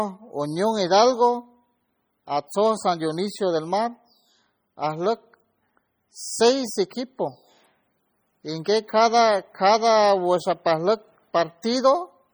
unión hidalgo atso san dionisio del mar arlok seis equipo ingue cada cada guesh sha parlok partido